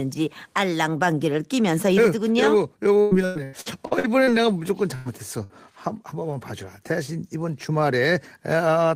알랑방귀를 끼면서 예, 이러더군요. 여보, 여보 미안해. 어 이번엔 내가 무조건 잘못했어. 한, 한 번만 봐줘라. 대신 이번 주말에 아,